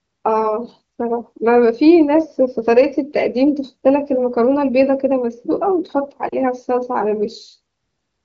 اه صراحة. ما ما في ناس في طريقة التقديم تحط لك المكرونة البيضة كده مسلوقة وتحط عليها الصلصة على الوش